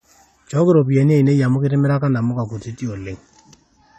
nchooki ropiyani ainei amu kitimiraka namuka kutitik oleng